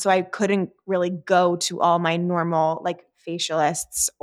so I couldn't really go to all my normal like facialists